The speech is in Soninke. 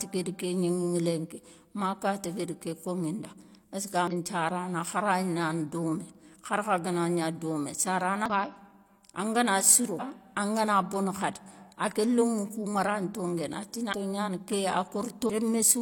guér ké gnaŋinŋa linki, ma kati guér ké konŋinda, esskan kén nthiarana kha ray gnana domé, khar kha gana gna domé, sarana mpayi, angana siro. an ngana bono khadi, aké lomou kou maranto nguéni atina gnani ké akori léminé sou